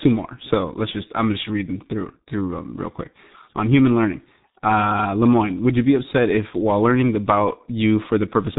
two more. So let's just I'm just reading through through them um, real quick on human learning. Uh, Lemoine, would you be upset if, while learning about you for the purpose